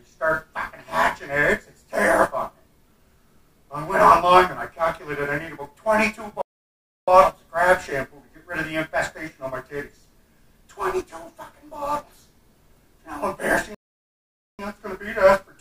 start fucking hatching eggs. It's terrifying. I went online and I calculated I need about 22 bottles of crab shampoo to get rid of the infestation on my titties. 22 fucking bottles. how embarrassing that's going to be to